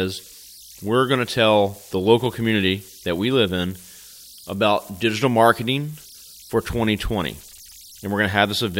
is we're going to tell the local community that we live in about digital marketing for 2020. And we're going to have this event